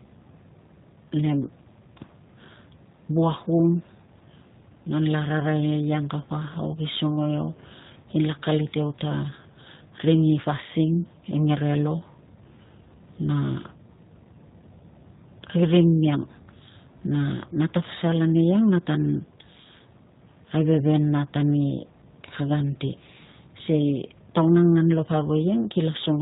nem, wuak ung nanla ararai le iang kapa. Au ki songo iau kinla akalit iau ta ring i po aising e ngerelo, na ke ring miang. Na nata pasal ane iang natan aiveven nat ani kag anti. Sikei taun ang nan lapo ago eiang kila songo